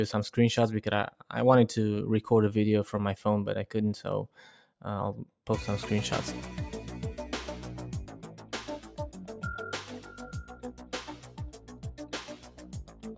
you some screenshots because I, I wanted to record a video from my phone but I couldn't so uh, I'll post some screenshots.